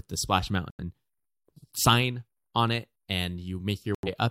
the Splash Mountain sign on it. And you make your up